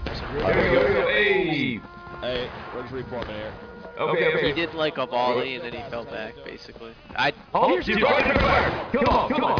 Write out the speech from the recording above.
for some reason. There we go, there go. Hey! Hey, where's reporting here? Okay, okay, okay. He did like a volley and then he fell back, basically. I. Oh, here's dude, right in the fire! Kill him all, kill him